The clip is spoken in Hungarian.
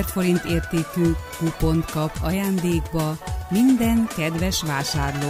forint értékű kupont kap ajándékba minden kedves vásárló.